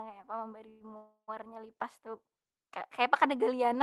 ya kalo mbari muarnya lipas tu. kayapa kada galianan